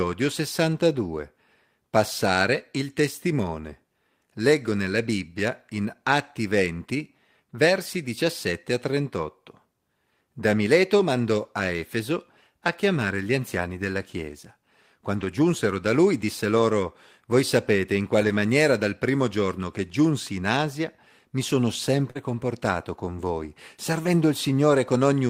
62. Passare il testimone. Leggo nella Bibbia in Atti 20, versi 17 a 38. Da Mileto mandò a Efeso a chiamare gli anziani della Chiesa. Quando giunsero da lui disse loro, voi sapete in quale maniera dal primo giorno che giunsi in Asia mi sono sempre comportato con voi, servendo il Signore con ogni